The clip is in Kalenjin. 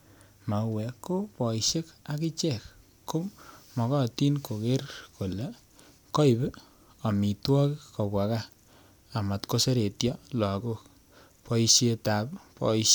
mauek ko boisiek akichek ko makotin koker kole koip amitwokik kobwa gaa amat koseretyo lakok boisietab boisiek